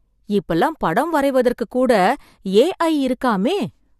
இப்பல்லாம் படம் வரைவதற்கு கூட ஏ.ஐ. இருக்காமே.